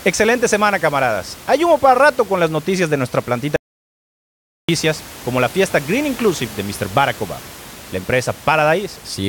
Excelente semana, camaradas. Hay humo para rato con las noticias de nuestra plantita noticias como la fiesta Green Inclusive de Mr. Barack Obama. La empresa Paradise sigue